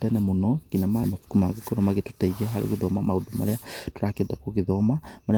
tene mũno nginya mangĩ mabuku mangikorwo magĩtũteithia harĩ gũthoma maũndũ marĩa tũrakienda gũgĩthoma, marĩa